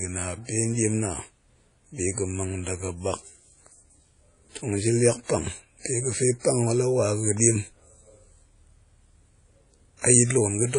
gu na pe nde na̱? Bi ga̱ mang daga bak tong ji liak pang pega̱fe pang hok la̱ wada̱ta, a yit loon ga̱